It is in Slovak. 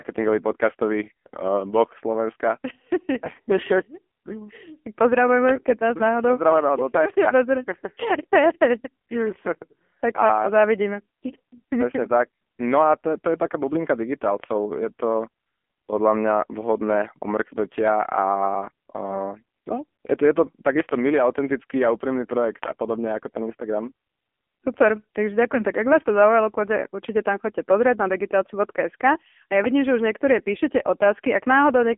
marketingový podcastový uh, boh Slovenska. Tak pozdravujeme, keď nás náhodou... Pozdravujeme od otázka. tak, tak, a závidíme. Presne tak. No a to, to je taká bublinka digitálcov. Je to podľa mňa vhodné omrknutia a uh, no, je to, je to takisto milý, autentický a úprimný projekt a podobne ako ten Instagram. Super, takže ďakujem. Tak ak vás to zaujalo, kľudne, určite tam chodte pozrieť na digitálciu.sk a ja vidím, že už niektoré píšete otázky. Ak náhodou niekto